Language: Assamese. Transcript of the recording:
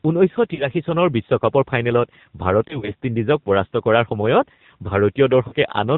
১৯৮৩ চনৰ বিশ্বকাপৰ ফাইনেলত ভাৰতে ৱেষ্ট ইণ্ডিজক পৰাস্ত কৰাৰ সময়ত ভাৰতীয় দৰ্শকে